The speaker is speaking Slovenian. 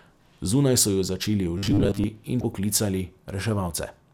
Zunaj so ju začeli oživljati in poklicali reševalce.